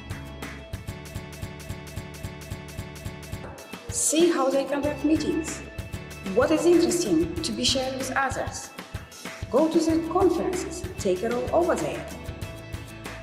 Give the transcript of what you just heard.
do. See how they conduct meetings. What is interesting to be shared with others. Go to the conferences, take a role over there.